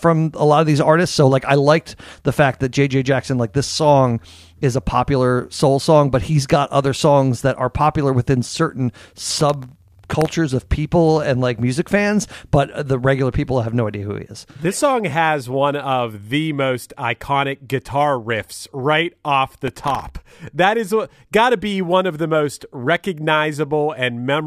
from a lot of these artists. So like I liked the fact that JJ Jackson like this song is a popular soul song, but he's got other songs that are popular within certain sub cultures of people and like music fans, but the regular people have no idea who he is. This song has one of the most iconic guitar riffs right off the top. That is got to be one of the most recognizable and